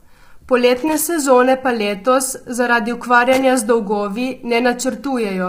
Poletne sezone pa letos zaradi ukvarjanja z dolgovi ne načrtujejo.